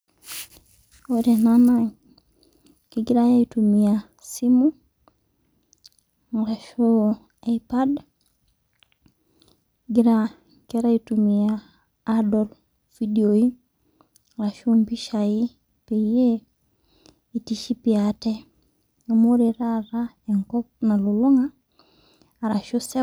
Ore ena naa kegirai aitumia simu arashu ipad egira inkera aitumia adol ivideon arashu impishai peyie itishipie aate amu ore taata enkop nalolong'a arashu